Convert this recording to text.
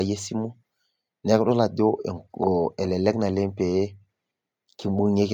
esimu. neeku idol ajo elelek naleng pee kibungieki